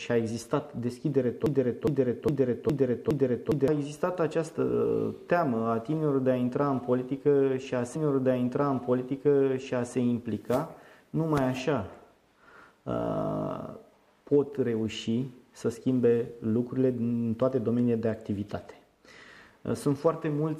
și a existat deschidere totală, existat această teamă a tinerilor de a intra în politică și a se implica. Numai așa pot reuși să schimbe lucrurile în toate domeniile de activitate. Uh, sunt foarte mulți